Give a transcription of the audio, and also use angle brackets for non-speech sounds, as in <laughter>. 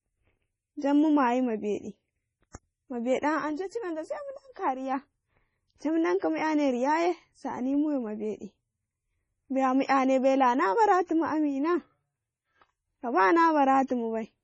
jan mu mayi ma bedi <noise> ''yan ance ci menta se mu danka a riya, can mudanka mu ''yane riyaye sa'ani mu wei ma bedi, baya mu ''yane bai ila na baratun amina kaba na <noise> baratu mu bai